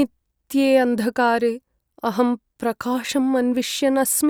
नित्ये अन्धकारे अहं प्रकाशम् अन्विष्यन् अस्मि।